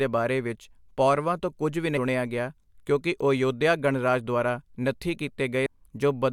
ਦੇ ਬਾਰੇ ਵਿੱਚ ਪੌਰਵਾਂ ਤੋਂ ਕੁੱਝ ਵੀ ਨਹੀਂ ਸੁਣਿਆ ਗਿਆ ਕਿਉਂਕਿ ਉਹ ਯੋਧਿਆ ਗਣਰਾਜ ਦੁਆਰਾ ਨੱਥੀ ਕੀਤੇ ਗਏ ਜੋ ਬਦਲੇ